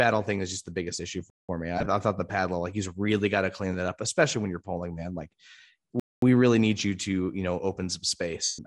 battle thing is just the biggest issue for me. I, I thought the paddle, like he's really got to clean that up, especially when you're polling, man. Like we really need you to, you know, open some space, and